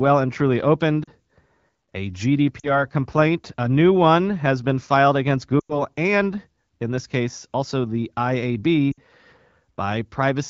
well and truly opened. A GDPR complaint, a new one, has been filed against Google and, in this case, also the IAB by privacy